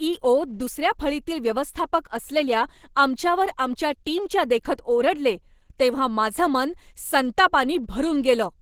E. O. दुसऱ्या फळीतील व्यवस्थापक असलेल्या आमच्यावर आमच्या टीमच्या देखत ओरडले तेव्हा माझं मन संतापानी भरून गेलं.